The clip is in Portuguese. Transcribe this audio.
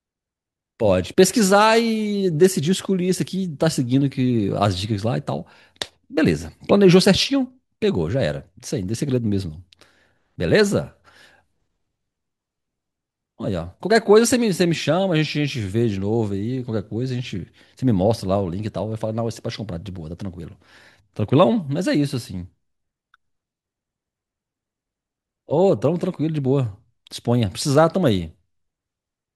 Pode pesquisar e decidir escolher isso aqui, tá seguindo que, as dicas lá e tal. Beleza. Planejou certinho, pegou, já era. Isso aí, não tem segredo mesmo, não. Beleza? Olha, ó. qualquer coisa você me, você me chama, a gente, a gente vê de novo aí, qualquer coisa, a gente, você me mostra lá o link e tal. Eu falo, não, você pode comprar de boa, tá tranquilo. Tranquilão? Mas é isso, assim. Ô, tamo tranquilo, de boa. Disponha. Precisar, tamo aí.